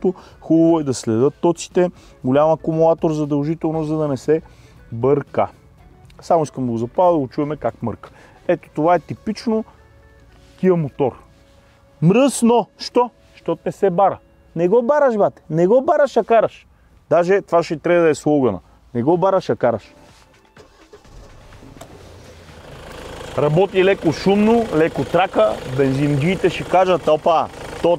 Хубаво е да следят тоците. Голям акумулатор задължително, за да не се бърка. Само искам да го запада, да го чуваме как мърка. Ето това е типично Kia мотор. Мръсно! Що? Що не се бара. Не го бараш, бате. Не го бараш, а караш. Даже това ще трябва да е слогана. Не го бараш, а караш. Работи леко шумно, леко трака. Бензинджиите ще кажат, опа, то